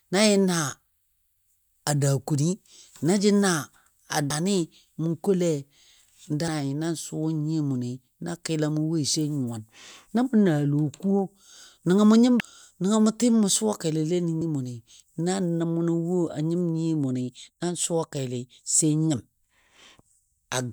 na jə na daa kuni, na jə na a daa kuni, na jə na a daa ni mou kole n da naai nan suwa nyiyo mʊnɨ, na kɨlamɔ woi sai nyuwan. Na mʊna a lɔ kuwo nəngɔ mou nyimbɔ nəngɔ mou, tɨm mou suwa kelole nən nyiyo mʊnɨ, na nə mʊnɔ wo a nyim nyiyo mʊnɨ, nan suwa keli sai nyim a